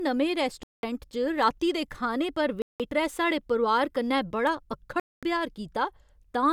नमें रेस्टोरैंट च राती दे खाने पर वेटरै साढ़े परोआर कन्नै बड़ा अक्खड़ ब्यहार कीता तां